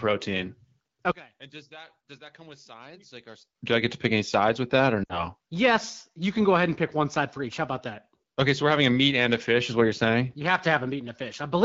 protein. Okay. And does that does that come with sides? Like, are, do I get to pick any sides with that or no? Yes, you can go ahead and pick one side for each. How about that? Okay, so we're having a meat and a fish, is what you're saying? You have to have a meat and a fish. I believe